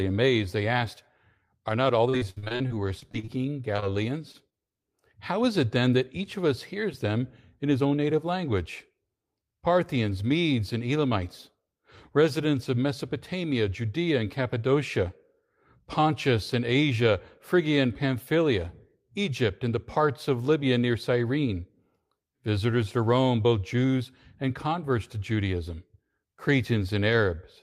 amazed, they asked, Are not all these men who are speaking Galileans? How is it then that each of us hears them in his own native language? Parthians, Medes, and Elamites, residents of Mesopotamia, Judea, and Cappadocia Pontus and Asia, Phrygia and Pamphylia, Egypt and the parts of Libya near Cyrene, visitors to Rome, both Jews and converts to Judaism, Cretans and Arabs.